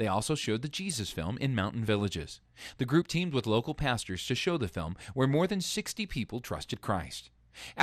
they also showed the Jesus film in mountain villages. The group teamed with local pastors to show the film, where more than 60 people trusted Christ.